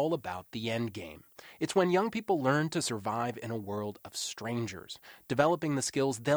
about the end game. It's when young people learn to survive in a world of strangers, developing the skills they'll